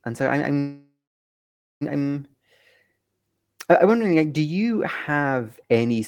And so I'm I'm, I'm I'm, wondering, like, do you have any